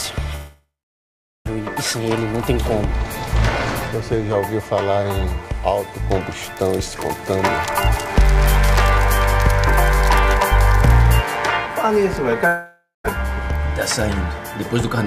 e, e sem ele não tem como. Você já ouviu falar em autocombustão espontânea? Fala isso, velho. Cadê Tá saindo. Depois do